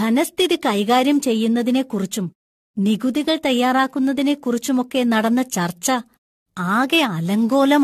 ധനസ്ഥിതി കൈകാര്യം ചെയ്യുന്നതിനെക്കുറിച്ചും, നികുതികൾ തയ്യാറാക്കുന്നതിനെക്കുറിച്ചുമൊക്കെ നടന്ന ചർച്ച ആകെ അലങ്കോലമായി.